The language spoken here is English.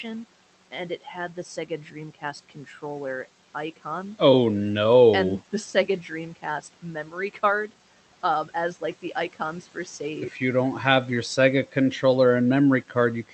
option, and it had the Sega Dreamcast controller icon. Oh no. And the Sega Dreamcast memory card um, as like the icons for save. If you don't have your Sega controller and memory card, you